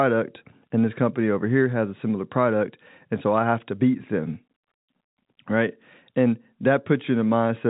product and this company over here has a similar product, and so I have to beat them, right? And that puts you in a mindset